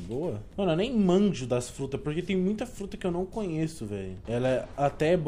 boa? Mano, eu nem manjo das frutas, porque tem muita fruta que eu não conheço, velho. Ela é até é boa,